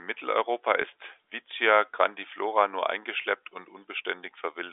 Mitteleuropa ist "Vicia grandiflora" nur eingeschleppt und unbeständig verwildert.